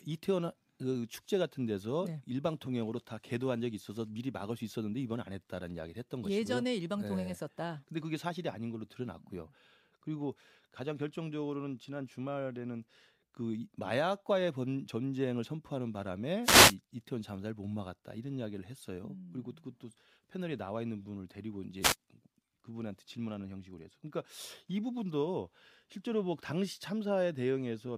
이태원 그 축제 같은 데서 네. 일방 통행으로 다개도한 적이 있어서 미리 막을 수 있었는데 이번에 안 했다라는 이야기를 했던 것이고요. 예전에 일방 통행했었다. 네. 근데 그게 사실이 아닌 걸로 드러났고요. 음. 그리고 가장 결정적으로는 지난 주말에는 그 마약과의 번, 전쟁을 선포하는 바람에 이 이태원 참사를 못 막았다 이런 이야기를 했어요. 음. 그리고 그것도 패널에 나와 있는 분을 데리고 이제 그분한테 질문하는 형식으로 해서 그러니까 이 부분도 실제로 뭐 당시 참사에 대응해서